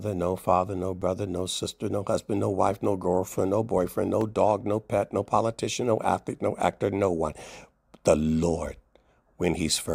no father, no brother, no sister, no husband, no wife, no girlfriend, no boyfriend, no dog, no pet, no politician, no athlete, no actor, no one. The Lord when He's